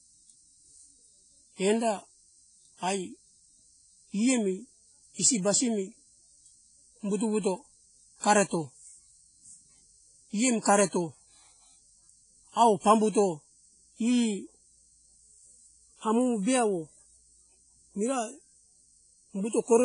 enda ai iemi isi basi mi umbuto wuto kareto imu kareto awo pambuto e amu beawo miai umbuto korereto